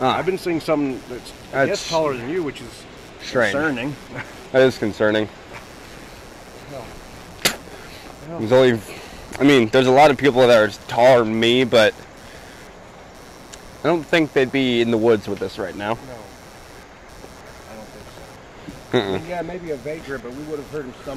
Uh, I've been seeing something that's, I guess, taller than you, which is strange. concerning. That is concerning. There's only, I mean, there's a lot of people that are taller than me, but I don't think they'd be in the woods with us right now. No, I don't think so. Mm-mm. I mean, yeah, maybe a vagrant, but we would have heard him